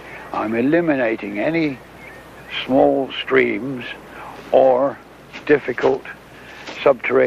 I'm eliminating any small streams or difficult